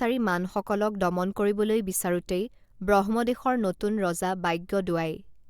মানসকলক দমন কৰিবলৈ বিচাৰোঁতেই ব্ৰহ্মদেশৰ নতুন ৰজা বাগ্যদোৱাই